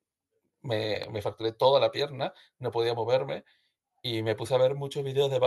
me, me fracturé toda la pierna, no podía moverme y me puse a ver muchos videos de